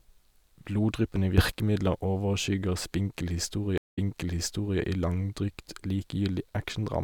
Bloddryppende virkemidler overskygger spinkel historie i langdrygt, likegyldig actiondrama.